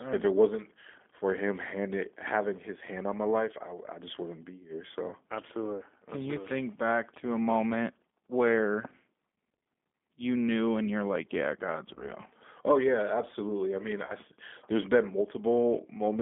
right. if it wasn't for him it having his hand on my life, I, I just wouldn't be here. So absolutely. Can you think back to a moment where you knew and you're like, yeah, God's real? Oh yeah, absolutely. I mean, I th- there's been multiple moments,